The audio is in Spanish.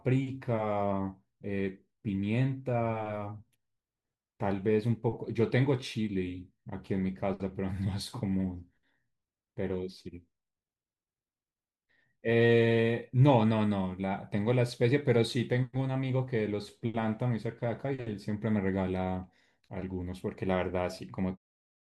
paprika, eh, pimienta, tal vez un poco. Yo tengo chile aquí en mi casa, pero no es común, pero sí. Eh, no, no, no, la, tengo la especie, pero sí tengo un amigo que los planta muy cerca de acá y él siempre me regala algunos porque la verdad, sí, como te dije, me